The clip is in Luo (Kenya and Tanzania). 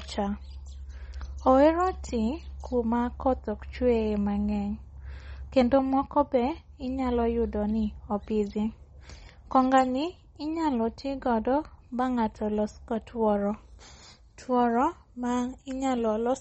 kocha. Ohero ti kuma koth okchwe mang'eny kendo moko be inyalo yudoni opidhi. Kongani inyalo tii godo bang'ato losgo tuoro. Tuoro mainyalo